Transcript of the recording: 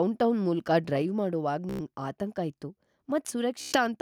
downtown ಮೂಲ್ಕ drive ಮಾಡೋವಾಗ್ ನಂಗ್ ಆತಂಕ ಇತ್ತು ಮತ್ ಸುರಕ್ಷಿತ ಅಂತ